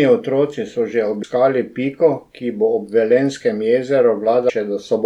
otroci so že obiskali Piko, ki bo ob Velenjskem jezeru vladala še do